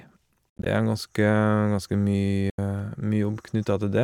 Det er en ganske ganske mye mye jobb knytta til det.